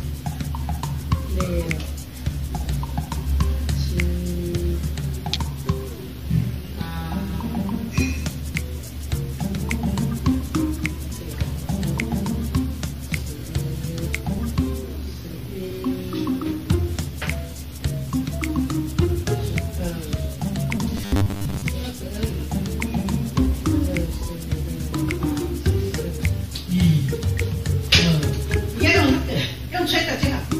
七、八、九、吹的。